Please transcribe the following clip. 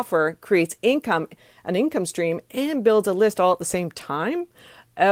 offer, creates income, an income stream, and builds a list all at the same time.